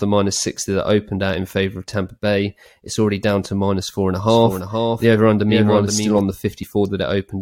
the minus sixty that opened out in favour of Tampa Bay. It's already down to minus four and a half. The over under, meanwhile, is still on the 54 that it opened